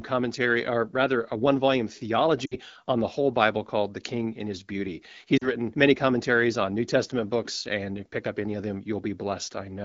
commentary, or rather, a one volume theology on the whole Bible called The King in His Beauty. He's written many commentaries on New Testament books and pick up any other them, you'll be blessed, I know.